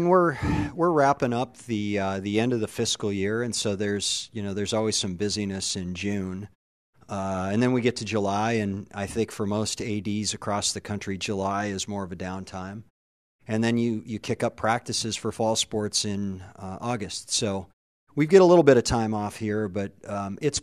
we're we're wrapping up the uh, the end of the fiscal year, and so there's you know there's always some busyness in June. Uh, and then we get to July, and I think for most ADs across the country, July is more of a downtime. And then you, you kick up practices for fall sports in uh, August. So we get a little bit of time off here, but um, it's